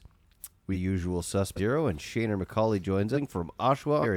We usual suspects. Zero, and Shayner McCauley joins from Oshawa, Ontario.